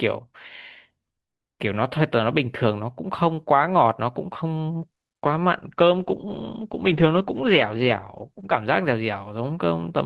kiểu kiểu nó thật là nó bình thường nó cũng không quá ngọt nó cũng không quá mặn cơm cũng cũng bình thường nó cũng dẻo dẻo cũng cảm giác dẻo dẻo giống cơm